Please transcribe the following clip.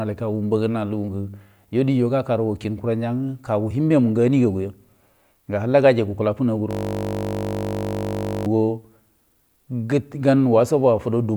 yau mbaga na lugu diyyo gaka danjan ge kawu lunben mu ga amigau ya nga halla gukula funaguro ro gan wasop wa fudo